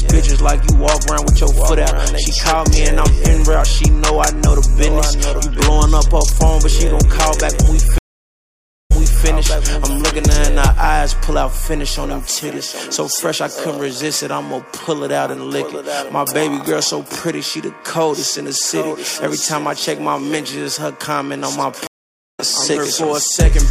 bitches like you walk around with your foot out. She called me and I'm in route, she know I know the business. You blowing up her phone, but she gon' call back when we finish. I'm looking her in her eyes, pull out finish on them titties. So fresh, I couldn't resist it, I'ma pull it out and lick it. My baby girl so pretty, she the coldest in the city. Every time I check my mentions, her comment on my pictures. sickest. I'm here for a second,